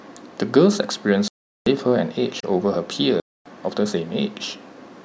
the girl's experiences gave her an edge over her peers of the same age